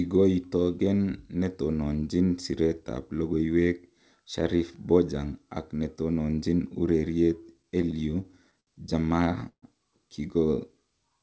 Kigoitogen netononjin siret ab logoiywek Sheriff Bojang ak netononjin ureriet Alieu JammehKigostoengei.